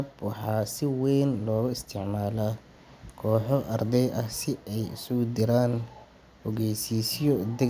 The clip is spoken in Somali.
waxaa si weyn loogu isticmaalaa kooxo arday ah si ay isugu diraan ogeysiisyo